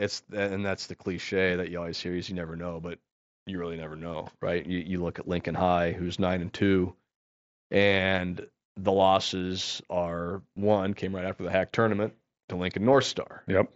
it's and that's the cliche that you always hear is you never know, but you really never know, right? You you look at Lincoln High, who's nine and two, and the losses are one came right after the HAC tournament to Lincoln North Star. Yep.